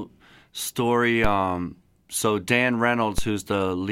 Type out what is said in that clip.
story. Um, so Dan Reynolds, who's the lead